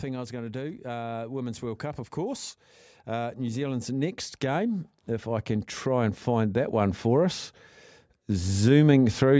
thing I was going to do, uh, Women's World Cup, of course. Uh, New Zealand's next game, if I can try and find that one for us zooming through.